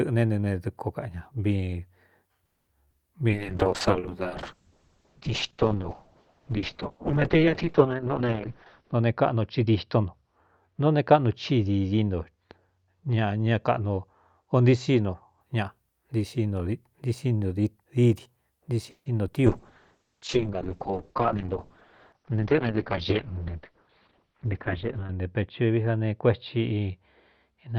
dɨꞌɨné ntɨ ne dɨko kaꞌ ña vi viíne ntoo saludar ditó nto ntito o mete ña dííto ne ntoó ne nto ne kaꞌnu ci dîtó nto ntō ne káꞌnu chíi dîdí nto ñaꞌ ña kaꞌnu o nti sínu ñaꞌa nsntisiniu dîdi ntisinotíu cí nadɨko kaꞌne nto ne ntɨꞌɨ ne de kaxeꞌnu ne nɨ nté kaxeꞌnu é ntɨ peo tivevií ja ne kuéthi